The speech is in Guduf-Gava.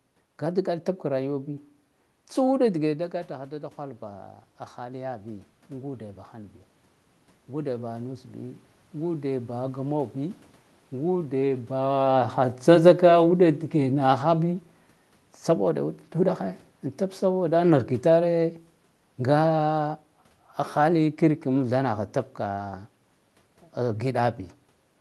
ka dgala tab ka rayuwabi tsa uɗa dige da gatcha dada hwarba a haliya bi ngude bajhan bi ngude baha nus bi ngude baha gmanbi ngude baha tsa zke udige nahabi sa beda uɗahe an tab saboda nah gitare nga hali kirki amtha nahha tabka a giɗa bi